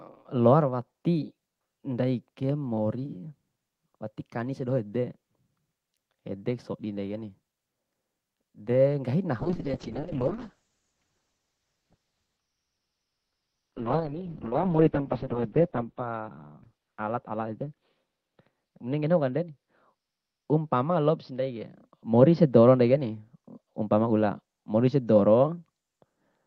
loar wati, ndaike mori wati kani sia doho ede, edeku sodi ndaikeni. De nggahi nahu si cinae, loa loani mori tanpa sia dohore tanpa alat alat ede. umpama loap sindaike, more se doro ndaikeni, umpama hula, mori ese doro.